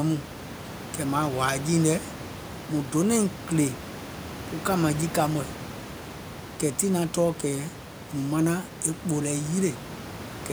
mɔɔ̀ŋ, kɛ̀ mȧaŋ hòȧ jìiìŋ nɛ, mùŋ donȧiŋ kìlè kùȧŋ jìka mɔɔ̀ŋ, kɛ̀ tiŋ naŋ tɔɔ̀ kɛ̀ mùŋ manaŋ kpɔ̀ɔ̀ lɛ yilè, kɛ̀